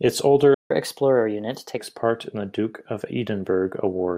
Its older Explorer unit takes part in the Duke of Edinburgh Award.